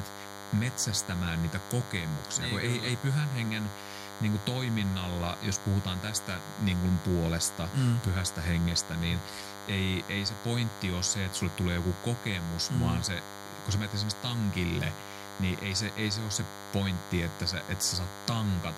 metsästämään niitä kokemuksia. Niin, kun ei, ei pyhän hengen niin kuin toiminnalla, jos puhutaan tästä niin kuin puolesta, mm. pyhästä hengestä, niin ei, ei se pointti ole se, että sulle tulee joku kokemus, mm. vaan se kun sä menet esimerkiksi tankille, niin ei se, ei se ole se pointti, että sä, että sä saat tankata